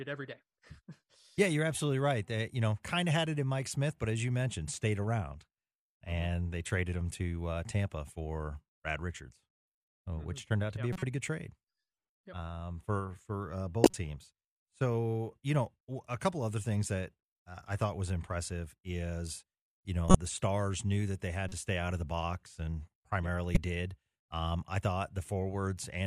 every day. yeah, you're absolutely right. They, you know, kind of had it in Mike Smith, but as you mentioned, stayed around, and they traded him to uh, Tampa for Brad Richards, uh, mm-hmm. which turned out to yep. be a pretty good trade yep. um, for for uh, both teams. So you know, a couple other things that uh, I thought was impressive is you know the stars knew that they had to stay out of the box and primarily did. Um, I thought the forwards and